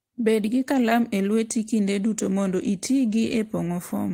Bed gi kalam e lweti kinde duto mondo iti gi e pong'o fom.